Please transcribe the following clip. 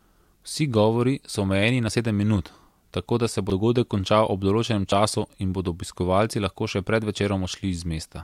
Vsi govori so omejeni na sedem minut, tako da se bo dogodek končal ob določenem času in bodo obiskovalci lahko še pred večerom odšli iz mesta.